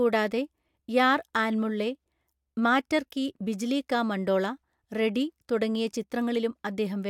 കൂടാതെ, യാർ ആൻമുള്ളെ, മാറ്ററ് കി ബിജ്‌ലീ കാ മണ്ടോള, റെഡി തുടങ്ങിയ ചിത്രങ്ങളിലും അദ്ദേഹം